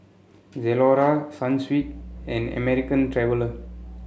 Zalora Sunsweet and American Traveller